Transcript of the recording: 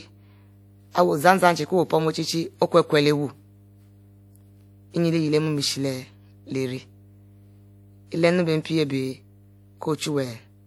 ari wu zan-zan chie ako pom ochie chic okiele awu nine leh lyieh ari muaishe ire lermu bie mpi ari bie ko ochuwue